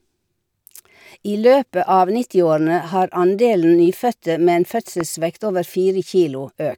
I løpet av nittiårene har andelen nyfødte med en fødselsvekt over fire kilo